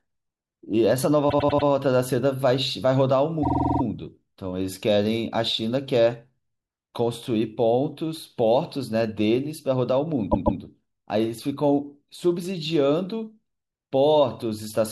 E essa nova Rota da Seda vai, chi- vai rodar o mundo. Então eles querem, a China quer construir pontos, portos, né, deles para rodar o mundo. Aí eles ficam subsidiando portos, estações